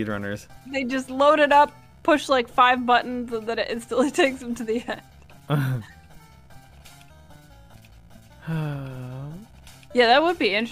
speedrunners. They just load it up, push like five buttons, and then it instantly takes them to the end. Yeah, that would be